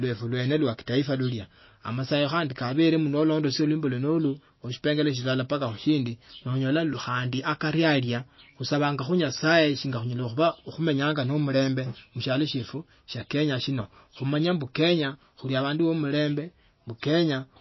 lava kitaifa luno amasayo ka ndi kabole nolondolasia laimbo lwene ulu mshipengele shilatia mpaka kukushinda khunyala khuba khumenyanga ne omulombe mshida shiefwe shia kinya mno khumanye mbu kenya khuli abandu bo mulembe khu kenya